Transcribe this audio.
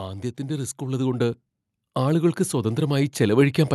മാന്ദ്യത്തിന്റെ risk ഉള്ളത്കൊണ്ട് ആളുകൾക്ക് സ്വതന്ത്രമായി ചെലവഴിക്കാൻ പറ്റുന്നില്ല.